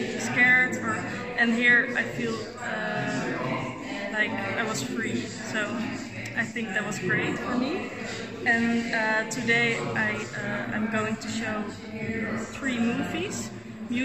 scared, or and here I feel uh, like I was free. So I think that was great for me. And uh, today I uh, I'm going to show three movies, music